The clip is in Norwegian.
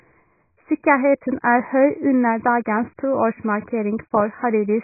Sikkerheten er høy under dagens toårsmarkering for Hariris